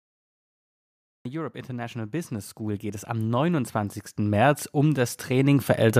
Europe International Business School geht es am 29. März um das Training für ältere